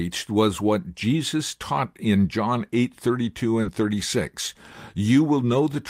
preached was what Jesus taught in John 8:32 and 36. You will know the